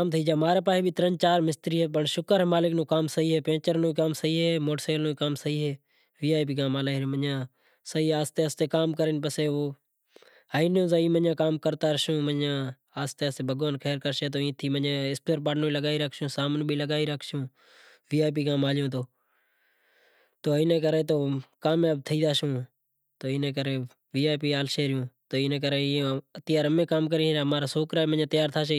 تھے گیا ماں رے پاہے بھی ترن چار مستری اہیں پنڑ شکر اے مالک نو کام صحیح اے پنچر نو کام بھی صحیح اے پنچر نو کام بھی صحیح اے وی آئی پی کام ہلے۔ صحیح آہستے آہستے کام کرے امیں بھگوان کرشے آہستے آہستے کام کرتا راسوں پانڑی بھی لگائی راکھشوں، شامیانوں بھی لگائی راکھشوں تو اینے کرے وی آئی پی کام کرے ماں را سوکرا تیار تھیسیں تو